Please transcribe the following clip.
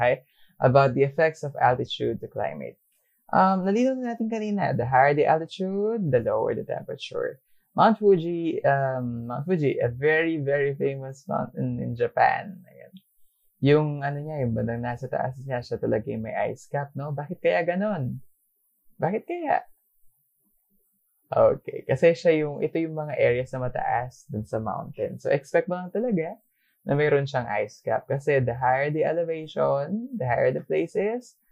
okay, about the effects of altitude to climate. Um, nalito natin kanina, the higher the altitude, the lower the temperature. Mount Fuji, um, Mount Fuji, a very, very famous mountain in Japan. Ayan. Yung ano niya, yung bandang nasa taas niya, siya talaga yung may ice cap, no? Bakit kaya ganon? Bakit kaya? Okay, kasi siya yung, ito yung mga areas na mataas dun sa mountain. So, expect mo lang talaga na mayroon siyang ice cap. Kasi the higher the elevation, the higher the place is,